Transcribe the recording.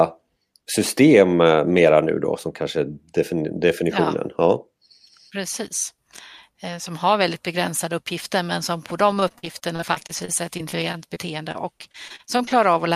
system eh, mera nu då som kanske är definitionen? Ja, ja. Precis eh, som har väldigt begränsade uppgifter men som på de uppgifterna faktiskt visar ett intelligent beteende och som klarar av att